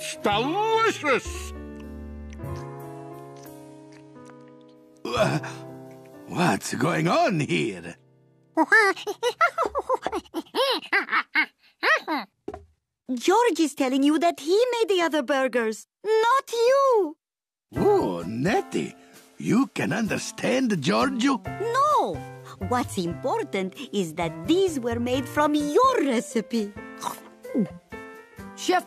delicious. Uh, what's going on here? George is telling you that he made the other burgers, not you. Oh, Nettie, you can understand Giorgio? No, What's important is that these were made from your recipe. Chef